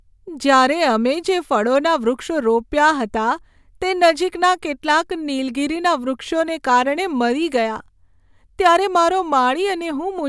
જ્યારે અમે જે ફળોના વૃક્ષો રોપ્યા હતા તે નજીકના કેટલાક નીલગિરીના વૃક્ષોને કારણે મરી ગયાં, ત્યારે મારો માળી અને હું